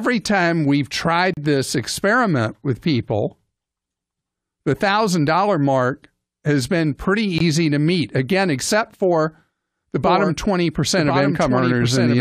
Every time we've tried this experiment with people, the $1,000 mark has been pretty easy to meet, again, except for the bottom 20% of income earners in the